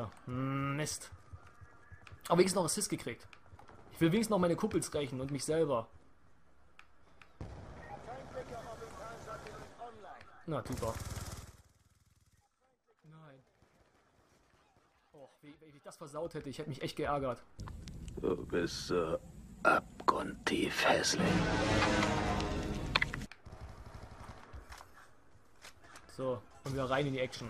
Hm, Mist. Aber wenigstens noch Assist gekriegt. Ich will wenigstens noch meine Kumpels rächen und mich selber. Na, super. Nein. Och, wenn ich das versaut hätte, ich hätte mich echt geärgert. Du bist so abgrundtief hässlich. So, und wir rein in die Action.